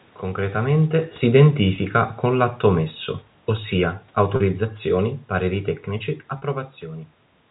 Concretamente si identifica con l'atto omesso, ossia: autorizzazioni, pareri tecnici, approvazioni.